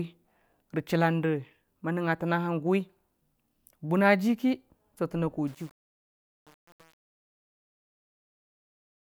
rə chələmde mən nəngngə tənə ləngʊwi bʊnə ji ki sotənə kojiyʊ, kojiyʊ bə wʊmnən jʊwi jʊte